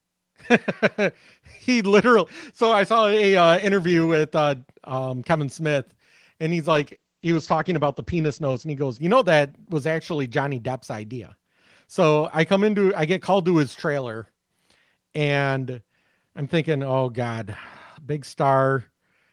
he literally. So I saw a uh, interview with uh, um, Kevin Smith, and he's like, he was talking about the penis nose, and he goes, "You know that was actually Johnny Depp's idea." So I come into, I get called to his trailer, and I'm thinking, "Oh God, big star